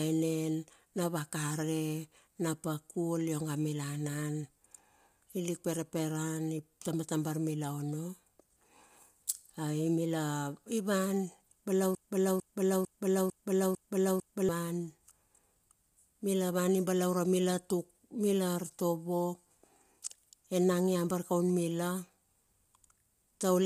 enen, na vakare na pakul ionga mila anan ilik peraperan i tambatambar mila ono. Aii mila i wan balaure wan i balaure mila tuk mila artovo, enang i ambar kaun mila itaule